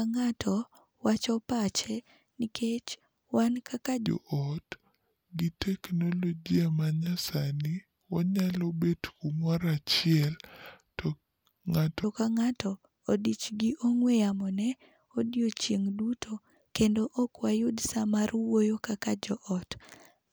kang'ato wacho pache nikech wan kaka joot, gi teknolojia manyasani, wanyalo bet kamoro achiel, to ng'ato kang'ato odich gi ong'we yamo ne odiechieng' xduto kendo ok wayud saa mar wuoyo kaka joot.